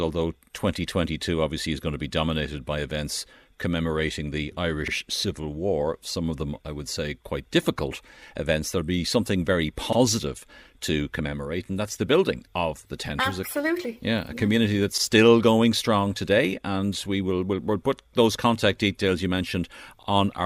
Although 2022 obviously is going to be dominated by events commemorating the Irish Civil War, some of them I would say quite difficult events, there'll be something very positive to commemorate, and that's the building of the tent. Absolutely. A, yeah, a community that's still going strong today, and we will we'll, we'll put those contact details you mentioned on our